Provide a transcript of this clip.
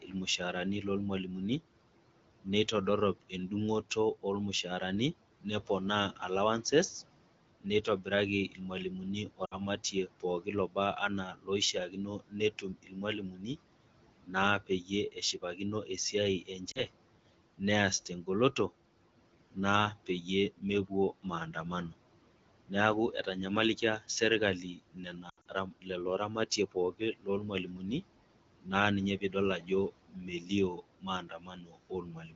olmushaara loolmwalimuni, neitodorop endung'oto oolmushaarani, neponaa allowances, neitobiraki ilmwalimuni oramatie pooki lobaa anaa loishaakino pee etum ilmwalimuni, naa peyie eshipakino esiai enche, neas te engoloto naa peyie mepuo maaandamano, neaku etanyamalikia serkali nena lelo ramatie pooki loolmwalimuni naa ninye pee idol ajo metii maandamano oo lmwalimuni.